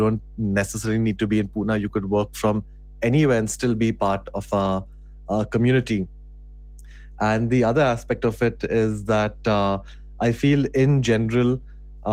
don't necessarily need to be in pune you could work from anywhere and still be part of a, a community and the other aspect of it is that uh, i feel in general